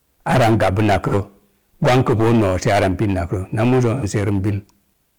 ara n gabən nak rə, gwankə boo noose ara n pinnak rə. Na muzə, n serəm bil,